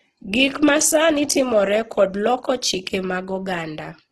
Gik ma sani timore kod loko chike mag oganda